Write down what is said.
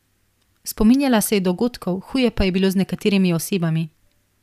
Spominjala se je dogodkov, huje pa je bilo z nekaterimi osebami.